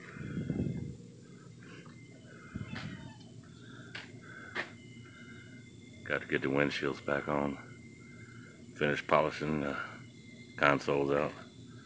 got to get the windshields back on. Finish polishing the consoles out.